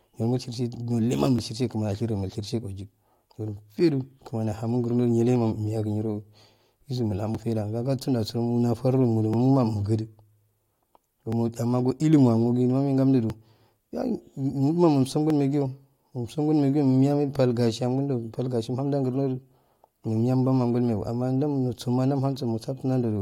murshershiye yilama mursheriye joyik nu liyin gmani anamo grnode niz ma umyago mul hamin faida gayo sun jo jo nafurungumnlo mummugde mamo amage go elema amogi mome gamjiji moma unoso golmekiyo amso golmekiyo umya mebal gasi agunjo ju me bal gasi mum ya bam ankulmegi amma jamhun nursoma mumsaftun nan jojo